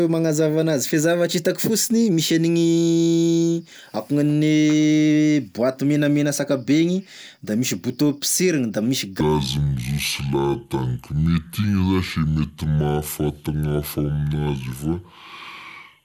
e magnazava anazy fa e zavatry hitako fosiny misy an'igny akôgn'ane boaty menamena tsakabe igny da misy botô poserigny da misy gazy mijotso lahatagny ka mety igny zase e mety mahafaty gn'afo aminazy fa